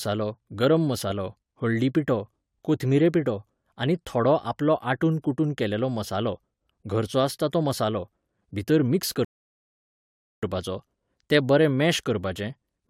मसालो, गरम मसालो, हळदी पिठो, कोथमिरे पिठो, आनी थोडो आपलो आटून कुटून केलेलो मसालो, घरचो आसता तो मसालो, भितर मिक्स करपाचो, तें बरें मॅश करपाचें,